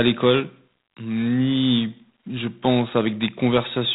l'école, ni je pense avec des conversations